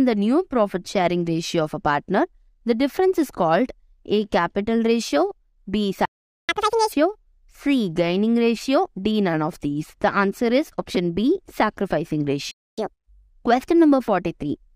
the new profit sharing ratio of a partner, the difference is called A capital ratio, B sacrificing ratio, C gaining ratio, D none of these. The answer is option B sacrificing ratio. Question number 43.